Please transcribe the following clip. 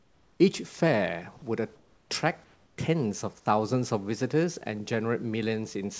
each fair would attract tens of thousands of visitors and generate millions in